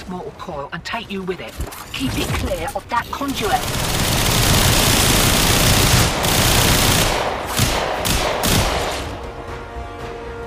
mortal coil and take you with it. Keep it clear of that conduit.